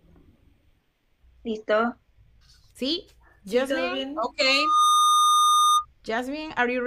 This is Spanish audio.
Listo. ¿Sí? Jasmine. Ok. Jasmine, are you